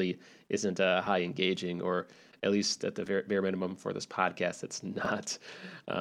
isn't uh, high engaging or at least at the bare minimum for this podcast it's not